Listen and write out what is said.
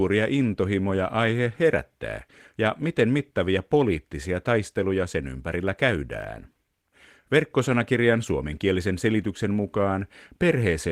suuria intohimoja aihe herättää ja miten mittavia poliittisia taisteluja sen ympärillä käydään. Verkkosanakirjan suomenkielisen selityksen mukaan perheeseen